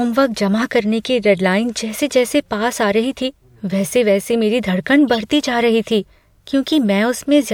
homework जमा करने की डेडलाइन जैसे जैसे पास आ रही थी वैसे वैसे मेरी धड़कन बढ़ती जा रही थी क्योंकि मैं उसमें